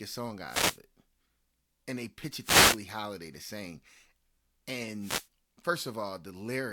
a song out of it. And they pitch it to Billie Holiday to sing. And first of all, the